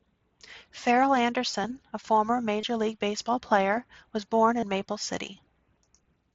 Ferrell Anderson, a former Major League Baseball player, was born in Maple City.